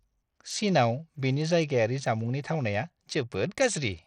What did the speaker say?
चीनआव बेनि जायगायारि जामुंनि थावनाया जोबोद गाज्रि!